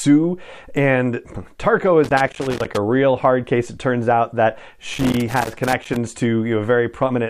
Sue, And Tarko is actually like a real hard case. It turns out that she has connections to you know, very prominent